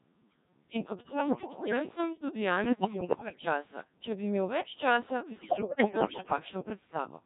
In kot vsem upokojencem tudi Janezu zmanjkuje časa: "Če bi imel več časa, bi si šel ogledat še kakšno predstavo.